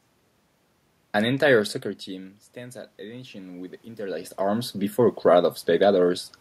An entire soccer team stands at attention with interlaced arms before a crowd of spectators